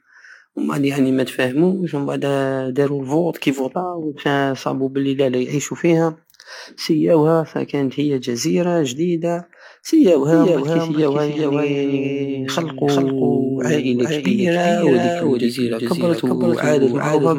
مبعد يعني متفاهموش ومبعدا دارو الفوط كي فوطاو صابو بلي لالا يعيشو فيها سياوها فكانت هي جزيرة جديدة سياوها ومبعد كيسياوها يعني خلقو عائلة كبيرة وهاديك الجزيرة كبرت ولات معروفة